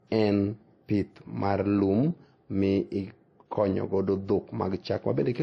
En pith mar lum miikonyo godo dhok mag chak mabende kelo